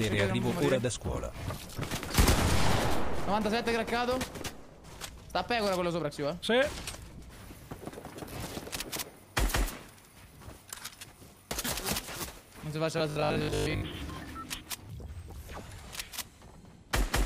arrivo ora da scuola. 97 craccato. Sta a pecora quello sopra, Xio, eh? Sì. Non si faccia laterale, si faccia un big.